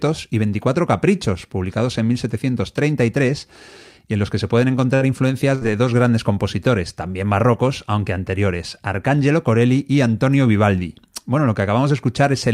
y 24 caprichos, publicados en 1733 y en los que se pueden encontrar influencias de dos grandes compositores, también barrocos, aunque anteriores, Arcangelo Corelli y Antonio Vivaldi. Bueno, lo que acabamos de escuchar es el